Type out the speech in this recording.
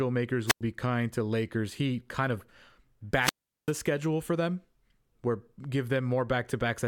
makers be kind to Lakers Heat, kind of back schedule for them, where give them more back to backs